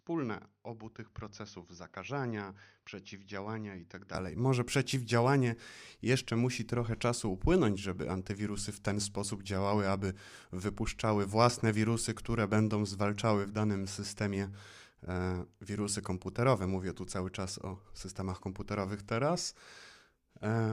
wspólne obu tych procesów zakażania, przeciwdziałania itd. Tak Może przeciwdziałanie jeszcze musi trochę czasu upłynąć, żeby antywirusy w ten sposób działały, aby wypuszczały własne wirusy, które będą zwalczały w danym systemie e, wirusy komputerowe. Mówię tu cały czas o systemach komputerowych teraz. E,